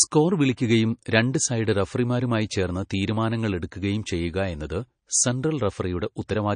Score വിളിക്കുകയും രണ്ട് side റഫറിമാരുമായി ചേർന്ന് തീരുമാനങ്ങൾ എടുക്കുകയും ചെയ്യുക എന്നത് സെൻട്രൽ റഫറിയുടെ ഉത്തരവാദിത്തമാണ്.